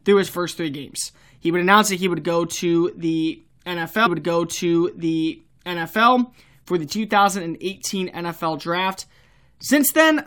through his first three games. He would announce that he would go to the NFL for the 2018 NFL draft. Since then,